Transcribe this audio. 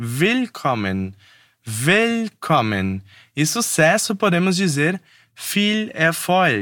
willkommen. Willkommen. E sucesso podemos dizer viel Erfolg.